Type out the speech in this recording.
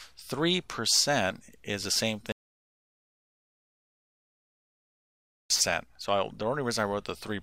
3% is the same thing So I, the only reason I wrote the